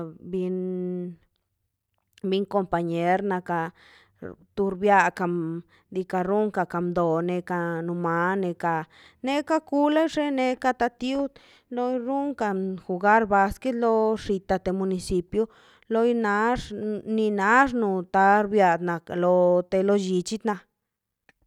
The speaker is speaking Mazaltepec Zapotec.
bin compañer nakan turbiekan diika runkan ka doneka numane ka neka kule xe neka ta tiu lo runkan ju garbasquet loi xitate municipio loi nax nni nax no lokatevio kane lo llichi na